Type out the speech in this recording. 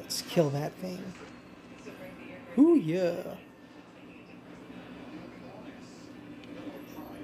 Let's kill that thing. Ooh, yeah.